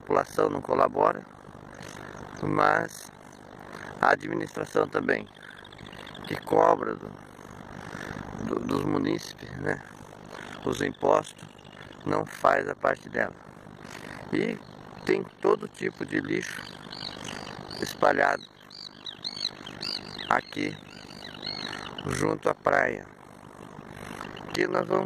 população não colabora, mas a administração também, que cobra do, do, dos munícipes, né, os impostos, não faz a parte dela. E tem todo tipo de lixo espalhado aqui junto à praia. Que nós vamos